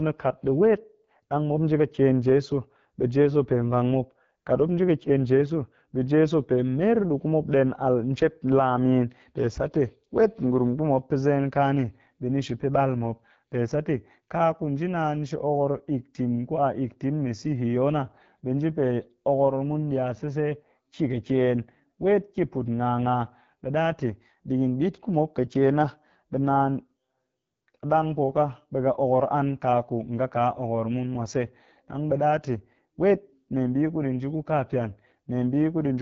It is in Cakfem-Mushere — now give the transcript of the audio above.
nikat ɗii wet, ɗang mop nji ƙɨyen jeso ɓe jeso pe vwang mop kat mop nji ƙɨkyen jeso ɓe jeso pe mer ɗii ku mop, ɗen al njep laa min pe sat tɨ wet ngurum ku mop pɨ zen ka ni ɓe ni shi pɨ ɓal mop pe sat tɨ ka ku nji naan ni shi okor ik tim ku a ik tim mu sihiyona ɓe nji pe okor mun ɗii a sise ki ƙɨkyen wet ki put ngaa ngaa ɓe ɗa tɨ digin ɓit ku mop ƙɨkyen na, ɓe naan a dang po ka ɓe ƙɨ okor mun kaku nga ƙɨ okor mun mwase, ɗang ɓe ɗa tɨ wet mee mbii ku ɗi nji ku kaa piyan, mee mbii ku ɗi nji